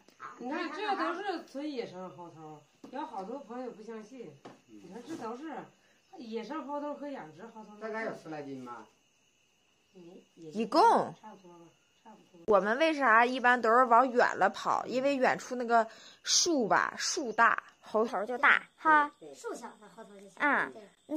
你看这都是纯野生猴头，有好多朋友不相信。你看，这都是野生猴头和养殖猴头。大概有十来斤吧？一一共。差不多。吧。我们为啥一般都是往远了跑？因为远处那个树吧，树大猴头就大哈。树小那猴头就小。啊，你